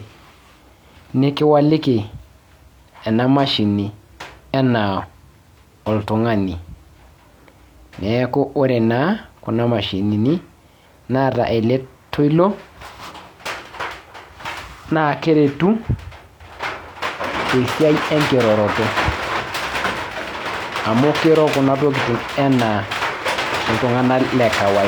nikiwaliki ena mashini enaa oltung'ani. Neeku ore naa, kuna mashinini naata ele toilo, naa keretu, tesiai enkiroroto. Amu kiro kuna tokiting enaa iltung'anak le